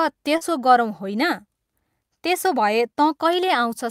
त्यसो गरौँ होइन? त्यसो भए तँ कहिले आउँछस्